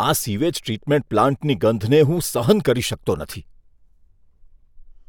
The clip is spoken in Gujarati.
આ સીવેજ ટ્રીટમેન્ટ પ્લાન્ટની ગંધને હું સહન કરી શકતો નથી.